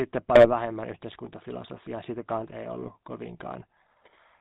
sitten paljon vähemmän yhteiskuntafilosofiaa, siitä Kant ei ollut kovinkaan –